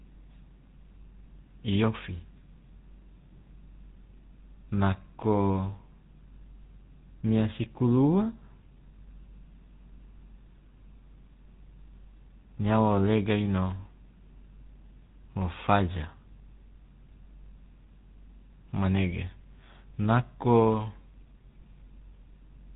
i ofi, nako mia si kulu ua nyawa o lega ino o faja, manege. Nako